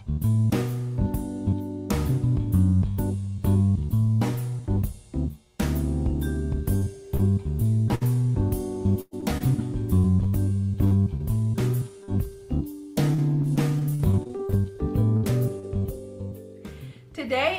Today,